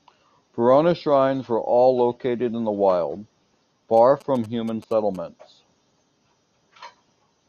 Ferona's shrines were all located in the wild, far from human settlements.